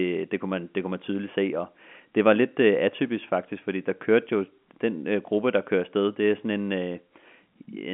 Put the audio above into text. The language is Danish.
det, det, kunne, man, det kunne man tydeligt se, og det var lidt øh, atypisk faktisk, fordi der kørte jo, den øh, gruppe, der kører afsted, det er sådan en... Øh,